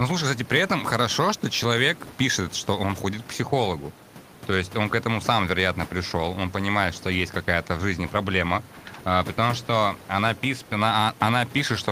Ну, слушай, кстати, при этом хорошо, что человек пишет, что он ходит к психологу. То есть он к этому сам, вероятно, пришел, он понимает, что есть какая-то в жизни проблема, а, потому что она, пис, она, а, она пишет, что